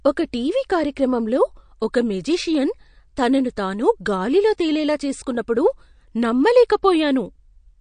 ఒక టీవీ కార్యక్రమంలో ఒక మేజిషియన్ తనను తాను గాలిలో తేలేలా చేసుకున్నప్పుడు నమ్మలేకపోయాను.